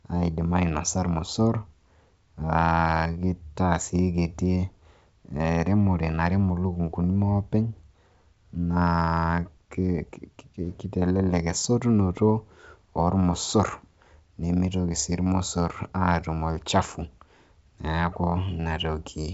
aidim ainosa irmosor, naa kitaa sii kiti ena remore o lukung'uni maopeny naa kitelelek esotunoto ormosor. Nemitoki naa irmosor atum olchafu neeku inatoki